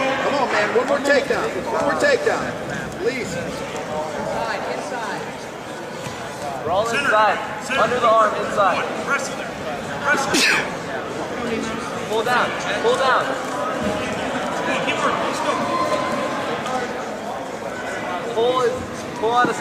man. One more takedown. One more takedown. Please. Inside, inside. Roll inside. Center. Under the arm, inside. Press it there. Press it there. Pull down. Pull down. Let's go. Pull, pull out his